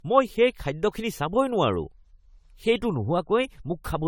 মই সেই খাদ্যখিনি চাবই নোৱাৰোঁ, সেইটো নোহোৱাকৈ মোক